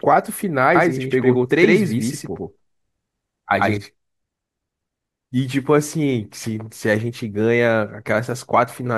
quatro finais, a gente pegou três vice, pô. A gente, e tipo assim, se, se a gente ganha aquelas essas quatro finais